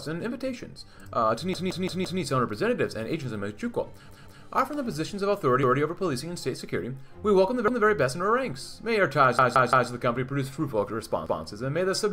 and invitations uh, to Nissan representatives and agents in Machuco, offering the positions of authority over policing and state security. We welcome the very best in our ranks. May our ties with the company produce fruitful responses, and may the